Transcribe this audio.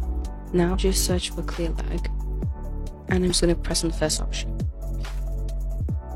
Now just search for clear lag and I'm just going to press on the first option.